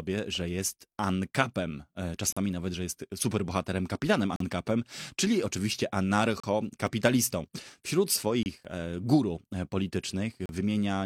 sobie, że jest ankapem, e, czasami nawet, że jest superbohaterem, kapitanem ankapem, czyli oczywiście anarcho-kapitalistą. Wśród swoich e, guru politycznych wymienia